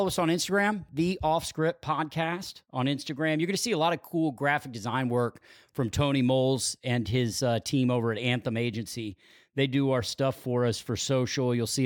us on Instagram, the Off Script Podcast on Instagram. You're going to see a lot of cool graphic design work from Tony Moles and his uh, team over at Anthem Agency. They do our stuff for us for social. You'll see